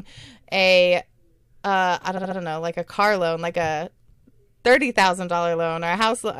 a, uh, I don't know, like a car loan, like a thirty thousand dollar loan or a house loan?